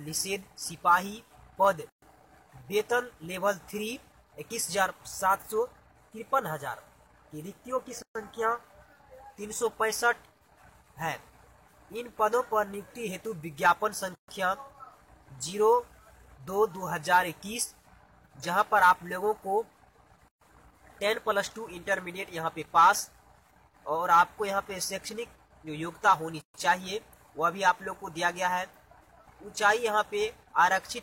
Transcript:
निषेध सिपाही पद वेतन लेवल थ्री इक्कीस हज़ार सात सौ तिरपन हज़ार की रिक्तियों की संख्या तीन सौ पैंसठ है इन पदों पर नियुक्ति हेतु विज्ञापन संख्या जीरो दो दो हज़ार इक्कीस जहाँ पर आप लोगों को टेन प्लस टू इंटरमीडिएट यहाँ पे पास और आपको यहाँ पे शैक्षणिक जो योग्यता होनी चाहिए वह भी आप लोग को दिया गया है ऊंचाई यहाँ पे आरक्षित